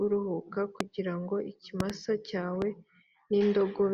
uruhuka kugira ngo ikimasa cyawe n’ indogobe